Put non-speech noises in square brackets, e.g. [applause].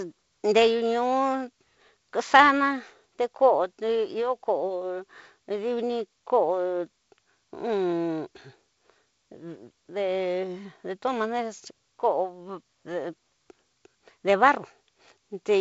ndeyuñu xa'ana te ko'o, iyo koro diwini, koro [hesitation] de toda manera koso de barro te